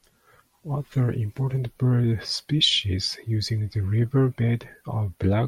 Other important bird species using the riverbed are